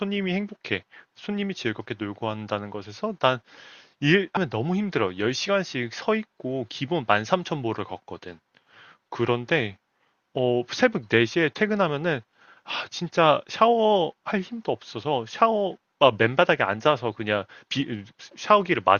손님이 행복해. 손님이 즐겁게 놀고 한다는 것에서 난 일하면 너무 힘들어. 10시간씩 서 있고 기본 13,000보를 걷거든. 그런데 어, 새벽 4시에 퇴근하면은, 아, 진짜 샤워할 힘도 없어서 샤워, 아, 맨바닥에 앉아서 그냥 비- 샤워기를